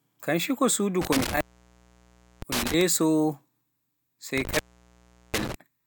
Kanciko suudu leeso, sey